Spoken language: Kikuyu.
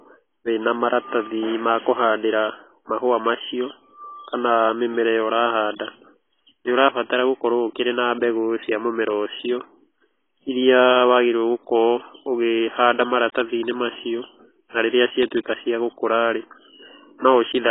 wĩna maratathi ma kũhandĩra mahũa macio kana mĩmera ĩyo ũrahanda. Nĩ ũrabatara gũkorũo ũkĩrĩ na mbegũ cia mũmera ũcio irĩa wagĩrĩirũo gũkorũo ũkĩhanda maratathi-inĩ macio. Na rĩrĩa ciatuĩka cia gũkũra rĩ, no